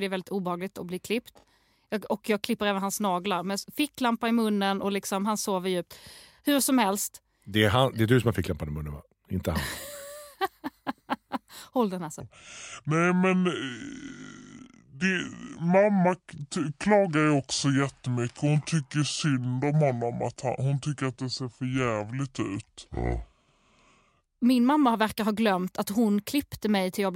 det är väldigt obehagligt att bli klippt. och jag klipper även hans naglar med ficklampa i munnen och liksom, han sover djupt. Hur som helst. Det är, han, det är du som har ficklampan i munnen va? Inte han. Håll den alltså. Nej men eh, det, mamma klagar ju också jättemycket. Hon tycker synd om honom. Att han, hon tycker att det ser för jävligt ut. Ja. Min mamma verkar ha glömt att hon klippte mig till jag blev